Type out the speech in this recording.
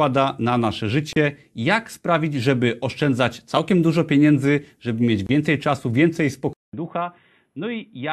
przekłada na nasze życie, jak sprawić, żeby oszczędzać całkiem dużo pieniędzy, żeby mieć więcej czasu, więcej spokoju ducha, no i jak